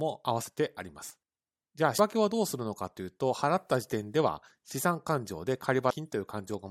も合わせてあります。じゃあ分けはどうするのかというと、払った時点では資産勘定で仮払金という勘定科